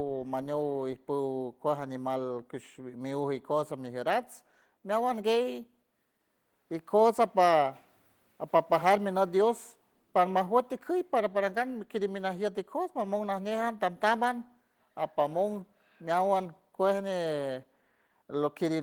mañow ijpuj kuaj animal ps miuwi ikojts majerats meawan guey ikojts apa apa- pajar mi nüt dios parma juet ikey par para parangan crimi najiet ikojts mamon najñe jan tamtamhan apamon meawan ñi kuej lo que